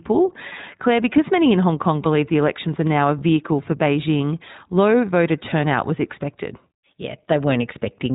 people. Claire, because many in Hong Kong believe the elections are now a vehicle for Beijing, low voter turnout was expected yeah, they weren't expecting